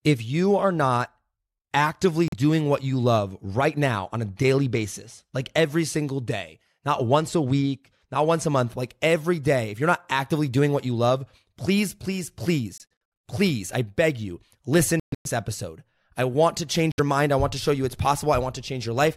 if you are not actively doing what you love right now on a daily basis, like every single day, not once a week, not once a month, like every day, if you're not actively doing what you love, please, please, please, please, I beg you, listen to this episode. I want to change your mind. I want to show you it's possible. I want to change your life.